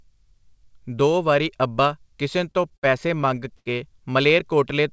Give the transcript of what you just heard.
ਦੋ ਵਾਰੀ ਅੱਬਾ ਕਿਸੇ ਤੋਂ ਪੈਸੇ ਮੰਗ ਕੇ ਮਲੇਰਕੋਟਲੇ